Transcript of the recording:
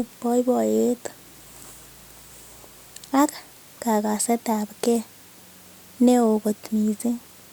boiboyet ak kagasetab ge neo kot mising